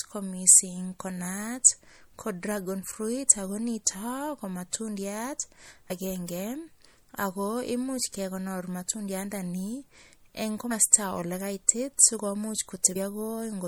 komising konaat ko dragon fruit ago nito ko matundiat agenge, ago imuch kegonor matundiani en komasta ole kaititsikomuch kotebi ak ngot